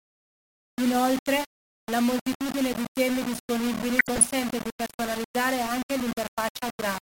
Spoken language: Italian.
Inoltre, la moltitudine di temi disponibili consente di personalizzare anche l'interfaccia